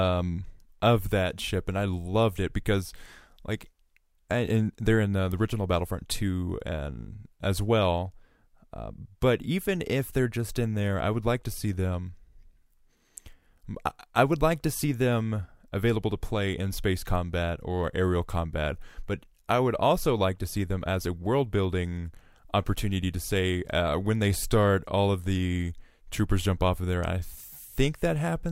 um, of that ship and i loved it because like and they're in the, the original battlefront 2 and as well uh, but even if they're just in there i would like to see them I, I would like to see them available to play in space combat or aerial combat, but I would also like to see them as a world building opportunity to say uh, when they start, all of the troopers jump off of there. I think that